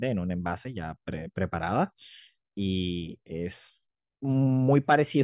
en un envase ya pre- preparada y es muy parecido